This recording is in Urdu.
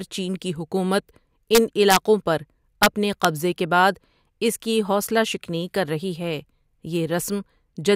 چین کی حکومت ان علاقوں پر اپنے قبضے کے بعد اس کی حوصلہ شکنی کر رہی ہے یہ رسم